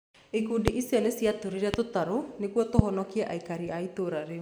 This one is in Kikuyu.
Ikundi icio nĩ ciatũmire tũtarũ nĩguo tũhonokie aikari a itũũra rĩu.